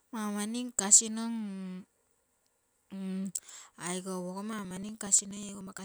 maumani nkasino aigou ogo maumani nkasino ego